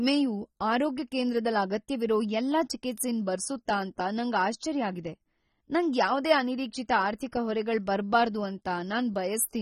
ವಿಮೆಯು ಆರೋಗ್ಯ ಕೇಂದ್ರದಲ್ ಅಗತ್ಯವಿರೋ ಎಲ್ಲಾ ಚಿಕಿತ್ಸೆನ್ ಬರ್ಸುತ್ತ ಅಂತ ನಂಗ್ ಆಶ್ಚರ್ಯ ಆಗಿದೆ. ನಂಗ್ ಯಾವ್ದೇ ಅನಿರೀಕ್ಷಿತ ಆರ್ಥಿಕ ಹೊರೆಗಳ್ ಬರ್ಬಾರ್ದು ಅಂತ ನಾನ್ ಬಯಸ್ತೀನಿ.